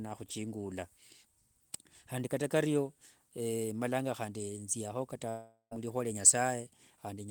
akhuchingula. Khandi kata kario malanga handi thiakho kata mlikhua lia nasaye handi